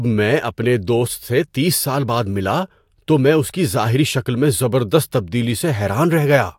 میں اپنے دوست سے تیس سال بعد ملا تو میں اس کی ظاہری شکل میں زبردست تبدیلی سے حیران رہ گیا۔